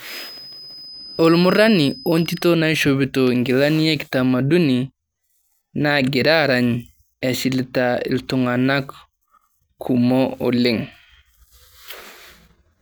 Olmurani we ntito naishopito inkilani e kitamaduni, nagira arany eshilita iltung'ana kumok oleng.